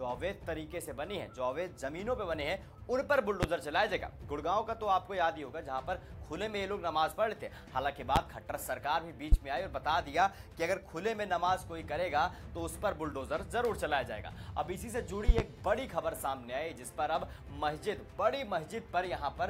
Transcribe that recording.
जो अवैध तरीके से बनी है जो अवैध जमीनों पर बने हैं उन पर बुलडोजर चलाया जाएगा गुड़गांव का तो आपको याद ही होगा जहां पर खुले में ये लोग नमाज पढ़ते थे हालांकि बाद खट्टर सरकार भी बीच में आई और बता दिया कि अगर खुले में नमाज कोई करेगा तो उस पर बुलडोजर जरूर चलाया जाएगा अब इसी से जुड़ी एक बड़ी खबर सामने आई जिस पर अब मस्जिद बड़ी मस्जिद पर यहाँ पर